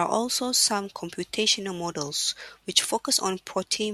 are also some computational models which focus on protein-protein